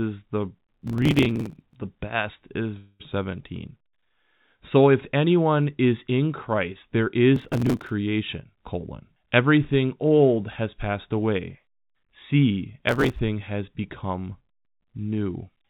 the reading the best is 17. So if anyone is in Christ, there is a new creation, colon. Everything old has passed away. See, everything has become new.